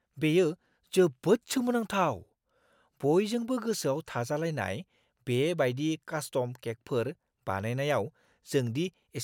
बेयो जोबोद सोमोनांथाव! बयजोंबो गोसोआव थाजालायनाय बे बायदि कास्टम केकफोर बानायनायाव जों दि